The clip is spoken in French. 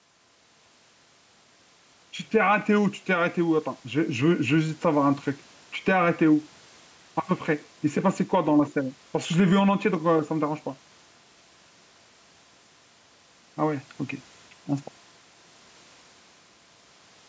Tu t'es arrêté où? Tu t'es arrêté où? Attends, je, je, veux je veux juste savoir un truc. Tu t'es arrêté où? À peu près. Il s'est passé quoi dans la série? Parce que je l'ai vu en entier, donc euh, ça me dérange pas. Ah ouais, ok.